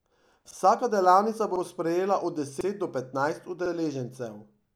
Vsaka delavnica bo sprejela od deset do petnajst udeležencev.